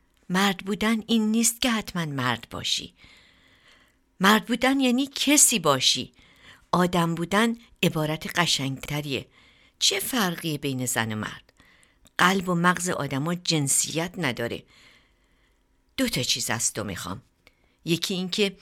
مرد بودن این نیست که حتما مرد باشی مرد بودن یعنی کسی باشی آدم بودن عبارت قشنگتریه چه فرقی بین زن و مرد قلب و مغز آدما جنسیت نداره دو تا چیز از تو میخوام یکی اینکه